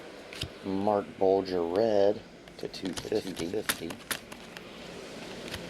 Marc Bulger red to 250.